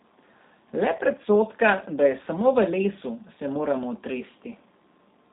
Le predsodka, da je samo v lesu, se moramo otresti.